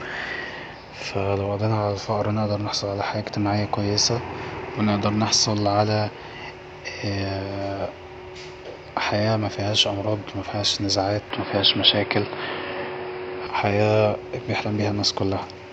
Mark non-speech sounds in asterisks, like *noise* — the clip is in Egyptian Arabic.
ف لو قضينا على الفقر نقدر نحصل على حياة اجتماعية كويسة ونقدر نحصل على *hesitation* حياة مفيهاش امراض مفيهاش نزاعات مفيهاش مشاكل حياة بيحلم بيها الناس كلها